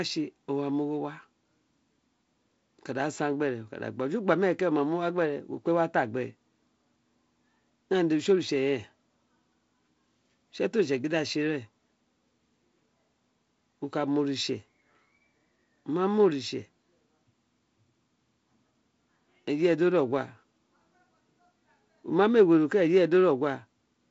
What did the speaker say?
tse o wa mí ogbé we wá oka dá san gbé ré ojo ugba miren dé wo kpe wa ta gbe urun gha ustseoritse rén utse tì oritse gin da tse rén wo kà mi oritse wo cgua wò ma mi èwé ro eye re kerea do ri ọgua